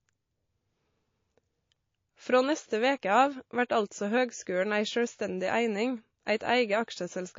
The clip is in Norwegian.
Frå neste veke av vert altså høgskulen ei sjølvstendig eining , eit eige aksjeselskap